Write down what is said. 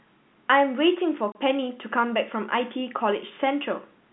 I am waiting for Penny to come back from I T E College Central